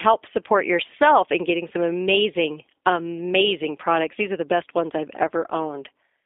help support yourself in getting some amazing, amazing products. These are the best ones I've ever owned.